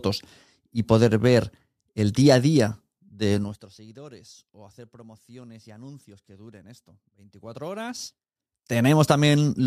fotos, y poder ver el día a día de nuestros seguidores o hacer promociones y anuncios que duren esto, 24 horas. Tenemos también